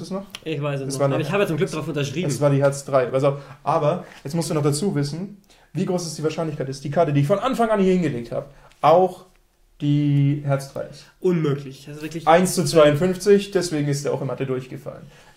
du es noch? Ich weiß es das noch, aber eine, ich habe ja zum Glück darauf unterschrieben. Das war die Herz 3. Also, aber jetzt musst du noch dazu wissen, wie groß ist die Wahrscheinlichkeit, ist, die Karte, die ich von Anfang an hier hingelegt habe, auch die Herz 3 ist? Unmöglich. Also wirklich 1 zu 52, deswegen ist der auch im Mathe durchgefallen.